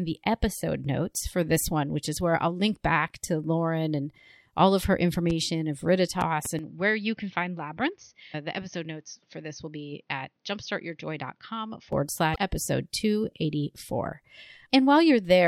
the episode notes for this one, which is where I'll link back to Lauren and all of her information of Veriditas and where you can find Labyrinths. Uh, the episode notes for this will be at jumpstartyourjoy.com forward slash episode 284. And while you're there,